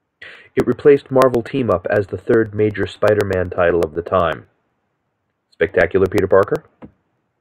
It replaced "Marvel Team-Up" as the third major Spider-Man title of the time.